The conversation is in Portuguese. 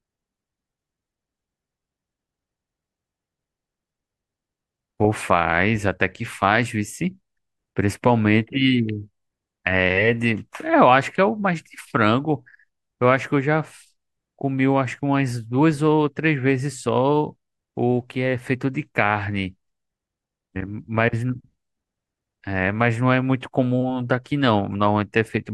Ou faz, até que faz, vice. Principalmente é de, é, eu acho que é o mais de frango. Eu acho que eu já f- comi, eu acho que umas duas ou três vezes só o que é feito de carne. né? Mas É, mas não é muito comum daqui não. Normalmente é feito